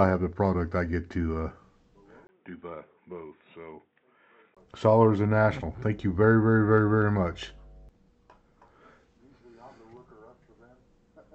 I have the product, I get to uh, do both. So, Schaller's and National, thank you very, very, very, very much.